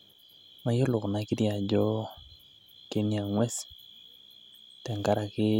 mayolo kuna kirrii ajo kee ne eng'wes tengaraki